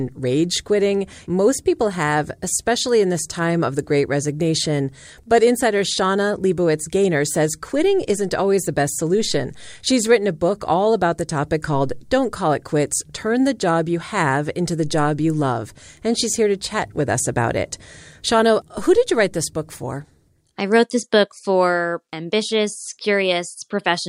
rage quitting. Most people have, especially in this time of the great resignation. But insider Shana Lebowitz Gaynor says quitting isn't always the best solution. She's written a book all about the topic called Don't Call It Quits Turn the Job You Have into the Job You Love. And she's here to chat with us about it. Shana, who did you write this book for? I wrote this book for ambitious, curious